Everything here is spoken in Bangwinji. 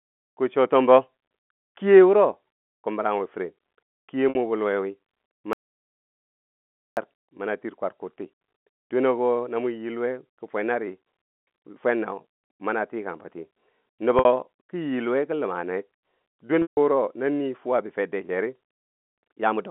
kom choo tombo ƙiye wuro kom mirang wi firen, kiye muu bo luwe wi mani mania tiir kwar kudti, dwenekowo no mo yii luwe ki fwenna ri, fwennau mana a tikangbo ti. Nubo kiyiluweu ki luma nek. dweneko wuro no ni fwa bi fedde cheri yaa mo